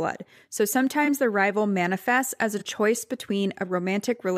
blood. So sometimes the rival manifests as a choice between a romantic